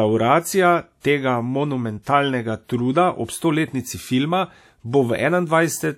Restavracija tega monumentalnega truda ob stoletnici filma bo v enaindvajsetem